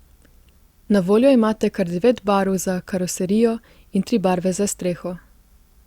Na voljo imate kar devet barv za karoserijo in tri barve za streho.